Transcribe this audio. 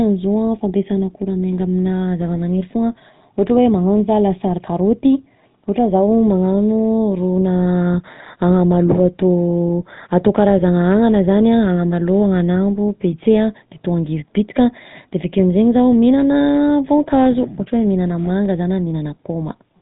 zao an fampiasana akora miainga aminà zava-maniry fogna ohatra hoe magnano za lasary karaoty, ohatra zaho magnao rona anamalao atao atao karazana agnana zany an, anamalao, ananambo, petsay an, de atao angivy bitika, de avekeo am'zegny zaho mihinana voankazo, ohatra hoe: mihnana manga za, na mihinana pôma.